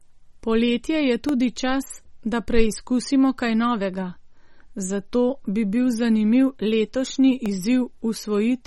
Poletje je tudi čas, da preizkusimo kaj novega, zato bi bil zanimiv letošnji izziv usvojiti